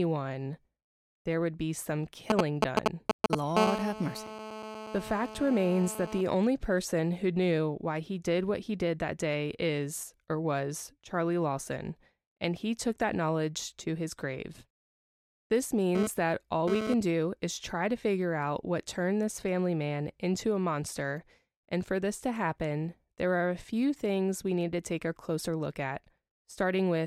anyone, there would be some killing done. Lord have mercy. The fact remains that the only person who knew why he did what he did that day is, or was, Charlie Lawson, and he took that knowledge to his grave. This means that all we can do is try to figure out what turned this family man into a monster, and for this to happen, there are a few things we need to take a closer look at, starting with